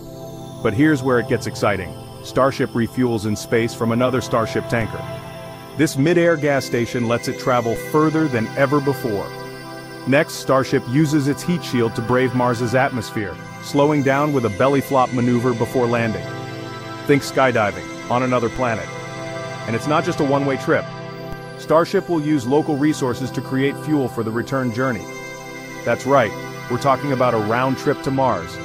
But here's where it gets exciting. Starship refuels in space from another Starship tanker. This mid-air gas station lets it travel further than ever before. Next, Starship uses its heat shield to brave Mars's atmosphere, slowing down with a belly flop maneuver before landing. Think skydiving, on another planet. And it's not just a one-way trip. Starship will use local resources to create fuel for the return journey. That's right, we're talking about a round trip to Mars.